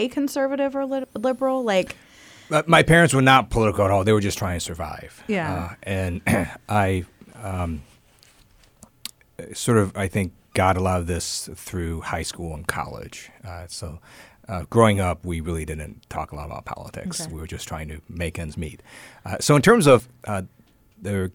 conservative or li- liberal? Like, my parents were not political at all. They were just trying to survive. Yeah. Uh, and I um, sort of, I think, got a lot of this through high school and college. Uh, so uh, growing up, we really didn't talk a lot about politics. Okay. We were just trying to make ends meet. Uh, so in terms of uh, the